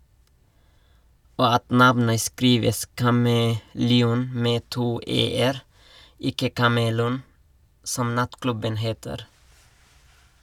Og at navnet skrives kameleon - med to e-er - ikke "Kamelon", som nattklubben heter.